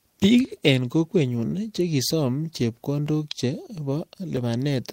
Biik en kokwenyun chekisom chepkondok chebo lubanet